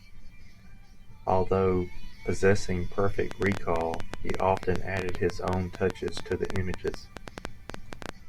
Although possessing perfect recall, he often added his own touches to the images.